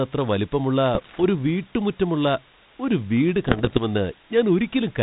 വലിപ്പമുള്ള ഒരു വീട്ടുമുറ്റമുള്ള ഒരു വീട് കണ്ടെത്തുമെന്ന് ഞാൻ ഒരിക്കലും